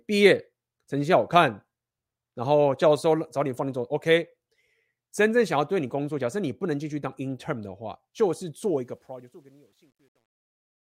毕业。成绩好看，然后教授早点放你走。OK，真正想要对你工作，假设你不能进去当 intern 的话，就是做一个 project，做给你有兴趣的东西，